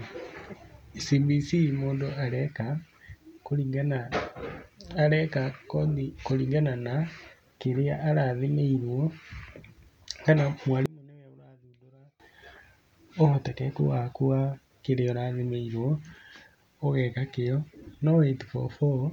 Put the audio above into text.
CBC mũndũ areka kothi kũringana na kĩrĩa arathimĩirwo kana mwarimũ nĩwe ũrathundũra ũhotekeku waku wa kĩrĩa ũrathimĩirwo ũgeka kĩo, no eight-four-four